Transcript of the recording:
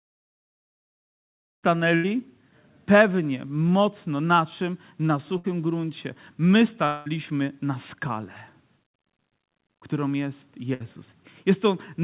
na suchym gruncie. Jak stanęli? Pewnie, mocno. Na czym? Na suchym gruncie. My stanęliśmy na skale, którą jest Jezus. Jest to